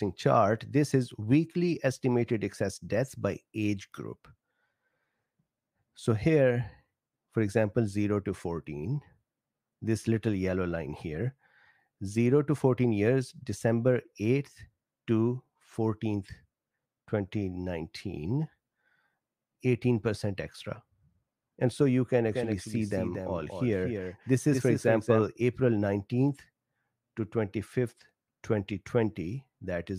chart. This is weekly estimated excess deaths by age group. So here, for example, 0 to 14, this little yellow line here, 0 to 14 years, December 8th to 14th, 2019, 18% extra. And so you can actually see them all here. This is, for example, April 19th to 25th, 2020, that is